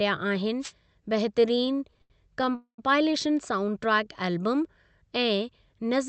आहिनि। बहितरीन compilation soundtrack album ऐं